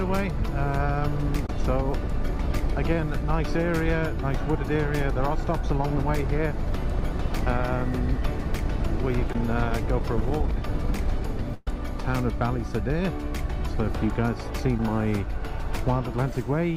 motorway. Um, so again nice area nice wooded area there are stops along the way here um, where you can uh, go for a walk town of Ballysadare so if you guys have seen my Wild Atlantic Way